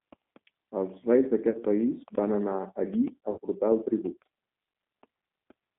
Els reis d'aquest país van anar allí portar el tribut.